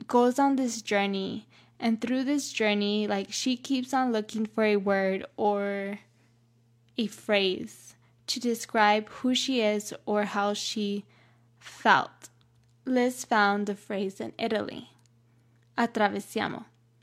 goes on this journey and through this journey like she keeps on looking for a word or a phrase to describe who she is or how she felt. Liz found the phrase in Italy. Attraversiamo.